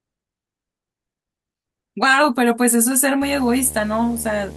Wow, pero pues eso es ser muy egoísta, ¿no? O sea,